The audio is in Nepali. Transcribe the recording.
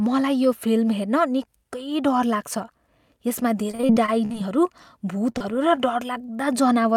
मलाई यो फिल्म हेर्न निकै डर लाग्छ। यसमा धेरै डाइनीहरू, भुतहरू र डरलाग्दा